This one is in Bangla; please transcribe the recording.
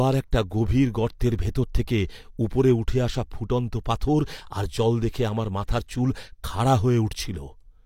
একটা গভীর গর্তের ভেতর থেকে ওপরে উঠে আসা ফুটন্ত পাথর আর জল দেখে আমার মাথার চুল খাড়া হয়ে উঠছিল।